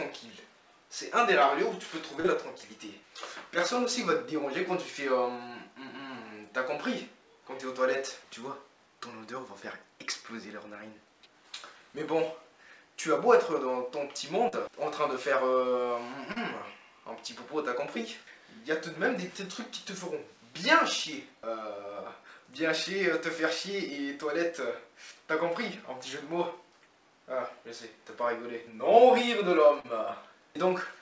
tranquille. C'est un des rares lieux où tu peux trouver la tranquillité. Personne aussi va te déranger quand tu fais... Euh, mm, mm, mm T'as compris Quand t'es aux toilettes, tu vois, ton odeur va faire exploser leurs narines. Mais bon, tu as beau être dans ton petit monde, en train de faire... Euh, mm, un petit popo, t'as compris Il y a tout de même des petits trucs qui te feront bien chier. Euh bien chier, euh, te faire chier et toilette. Euh, t'as compris Un petit jeu de mots. Ah, je sais, t'as pas rigolé. Non rire de l'homme. Et donc,